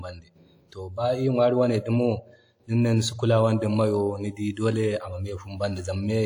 fumbandi. To ba iri ŋwari wane dumo din ne nisi kulawan din mayo dole amin me fumbandi zama me